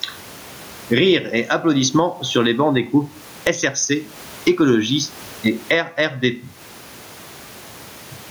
(Rires et applaudissements sur les bancs des groupes SRC, écologiste et RRDP.